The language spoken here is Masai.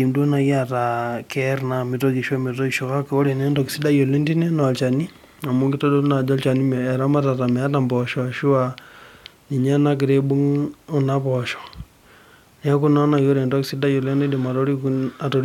duoo naji ataa keer naa mitoki aisho metoisho, kake ore naa entoki sidai oleng tine naa olchani, amu kitodolu naa ajo olchani eramatata meeta mpoosho, ashu aa ninye nagira aibung' kuna poosho, neeku naa ore naji entoki sidai oleng nidim atoripie kuna posho